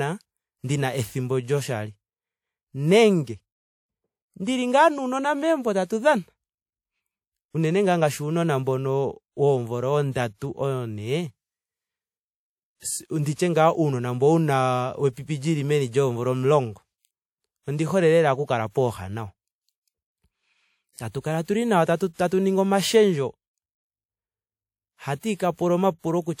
ndina ethimbo lyoshali. Nenge ndili ngaa naanona megumbo tatu dhana. Unene ngaa ngaashi uunona mbono woomvula oondatu. oone. ndi tye ngaa uunona mbo wuna. wepipi lyomeni lyoomvula dhili omulongo. Ondi hole lela oku kala pooha nawo. tatu kala tuli nawo tatu tu ningi omashendjo. ha tandi ka pula omapulo kutya